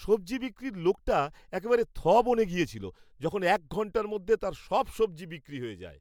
সবজি বিক্রির লোকটা একেবারে থ বনে গেছিল যখন এক ঘণ্টার মধ্যে তার সব সবজি বিক্রি হয়ে যায়।